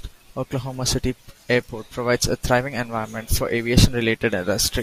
Oklahoma City airport provides a thriving environment for aviation-related industry.